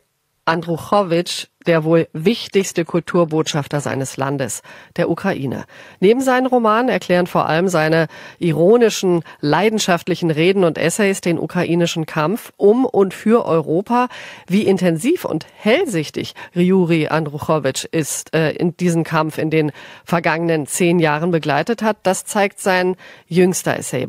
Andruchowitsch der wohl wichtigste Kulturbotschafter seines Landes, der Ukraine. Neben seinen Romanen erklären vor allem seine ironischen, leidenschaftlichen Reden und Essays den ukrainischen Kampf um und für Europa, wie intensiv und hellsichtig Ryuri Andruchowitsch ist, äh, in diesen Kampf in den vergangenen zehn Jahren begleitet hat. Das zeigt sein jüngster Essayband,